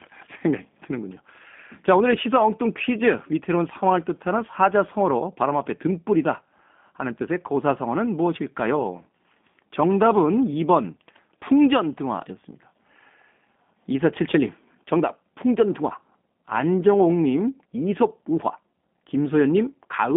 생각이 드는군요. 자, 오늘의 시사 엉뚱 퀴즈. 위태로운 상황을 뜻하는 사자성어로 바람 앞에 등불이다 하는 뜻의 고사성어는 무엇일까요? 정답은 2번 풍전등화였습니다. 2477님, 정답 풍전등화. 안정옥님, 이솝우화. 김소연님,